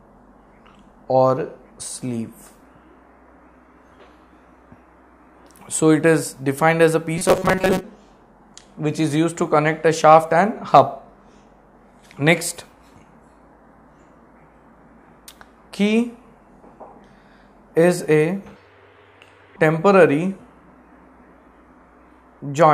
or sleeve. So it is defined as a piece of metal which is used to connect a shaft and hub. Next, key is a temporary